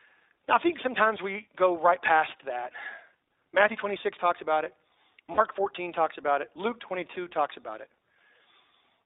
now, I think sometimes we go right past that. Matthew 26 talks about it, Mark 14 talks about it, Luke 22 talks about it.